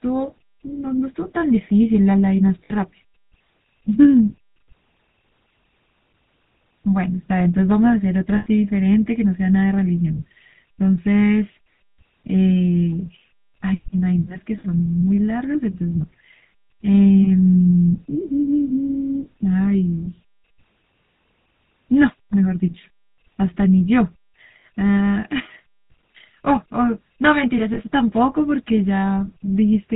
estuvo, no, no estuvo tan difícil, la adivinaste rápido. Bueno, está bien. Entonces vamos a hacer otra así diferente que no sea nada de religión. Entonces, eh, ay, no hay unas que son muy largas, entonces no. Em, ay, no, mejor dicho, hasta ni yo. Ah, oh, oh, no, mentiras, esta tampoco porque ya dijiste